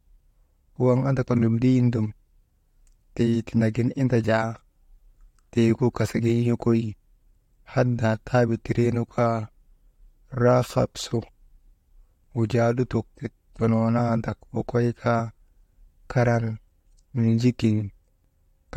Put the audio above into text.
waŋ andaka lolin dum tii tindagin inda jaa tiigu kasik gin yokoy hadaa taabi tiree nu kaa raakap su wujaa lutok ti tonoonandak wokoy kaa karan ninji kin